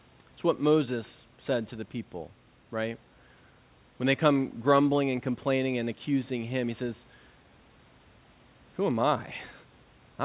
It's what Moses said to the people, right? When they come grumbling and complaining and accusing him, he says, Who am I?